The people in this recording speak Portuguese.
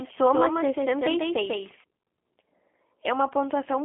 soma 66. É uma pontuação